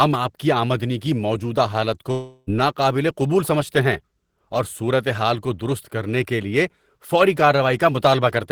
ہم آپ کی آمدنی کی موجودہ حالت کو ناقابل قبول سمجھتے ہیں اور صورت حال کو درست کرنے کے لیے فوری کارروائی کا مطالبہ کرتے